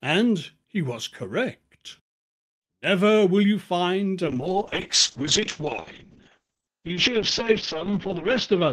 and he was correct. Never will you find a more exquisite wine. You should have saved some for the rest of